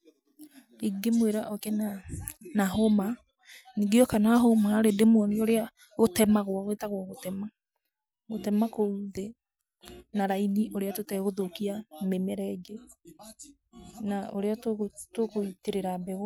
Ingĩmwĩra oke na hũma. Ningĩ oka na hũma rĩ, ndĩmwonie ũrĩa gũtemagwo, gwĩtagwo gũtema. Gũtema kũu thĩ na raini ũrĩa tũtegũthũkia mĩmera ĩngĩ na ũrĩa tũkũitĩrĩrĩa mbegũ